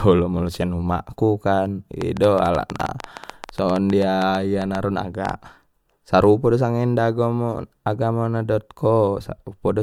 molo sian umakku kan ido alana songon dia naron ia agamana sarupo do sanga inda agomo-agamona dohot ko sarupo do